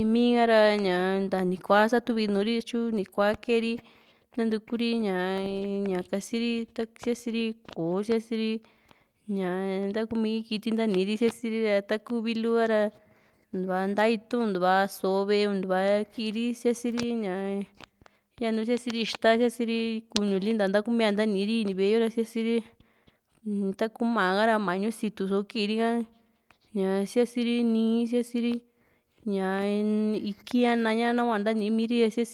ti´ími ka ra ña ntani kua sa tuvi Nuri tyu ni kua kee ri nantukuri ña kasiri ta sia´siri koo sia´si ri ñaa ntakumi kiti ntani ri sia´si ri´a taku vilu ha´ra ntuva nta kitu´n ntuva so´o ve´e kiiri sia´si ri ñaa yanu siasiri ixta yanu siasiri kuñuli nta ntakumia ntaniri ini ve´e yo ra sia´siri taku ma´a ra mañu situ so kiiri´a ña siasiri nii sia´siri ñaa ikì´n ha naña ka nahua ntanimi ra siasiri